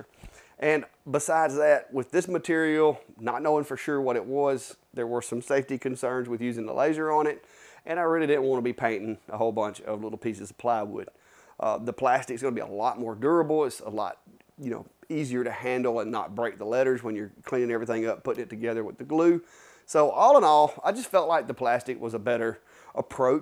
And besides that, with this material, not knowing for sure what it was, there were some safety concerns with using the laser on it. And I really didn't want to be painting a whole bunch of little pieces of plywood. Uh, the plastic is going to be a lot more durable. It's a lot, you know, easier to handle and not break the letters when you're cleaning everything up, putting it together with the glue. So all in all, I just felt like the plastic was a better approach